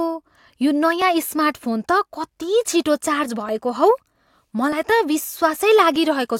यो नयाँ स्मार्टफोन त कति छिटो चार्ज भएको हौ! मलाई त विश्वासै लागिरहेको